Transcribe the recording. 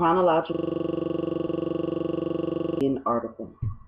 chronological Pygmalion article.